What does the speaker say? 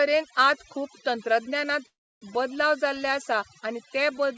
तरेन आत खूब तंत्रज्ञानांत बदलाव जाल्ले आसा आनी ते